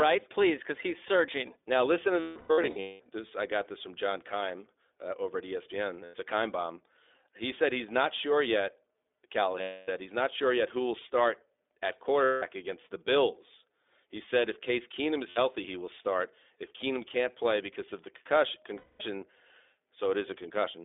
right? Please, because he's surging. Now listen to the wording here. This I got this from John Keim uh, over at ESPN. It's a Keim bomb. He said he's not sure yet. Callahan said he's not sure yet who will start at quarterback against the Bills. He said if Case Keenum is healthy, he will start. If Keenum can't play because of the concussion, so it is a concussion,